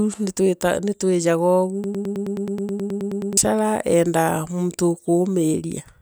nitiijaga ooou. biashara yendaa muntu ukuumi ria